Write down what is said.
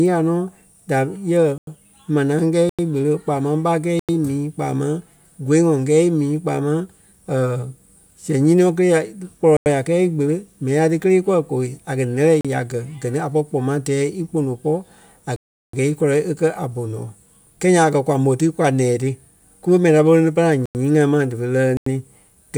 ŋai nɔ da yɛ manaa kɛɛ í kpele kpaa máŋ ɓá kɛɛ i mii kpaa máŋ gói ŋɔi kɛɛ í mii kpaa máŋ sɛŋ nyii nɔ kélee ya kpɔlɔya kɛɛ í kpele mɛni ŋai ti kelee kúwɔ gowei a kɛ̀ nɛ́lɛɛ ya gɛ́ gɛ ni a pɔri kpoma tɛɛ íkpono pɔ́ a gɛɛ í kɔlɛɛ e kɛ̀ bonoɔɔ. Kɛɛ nyaŋ a kɛ̀ kwa môi ti kwa ǹɛɛ ti kufe mɛni ta mó ti e pîlaŋ la ǹyii ŋai ma dífe nɛ́lɛɛ ni. Gɛ